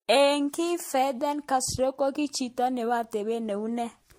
Ak ngii Fedel Castron kokijito nebo atebet neunee.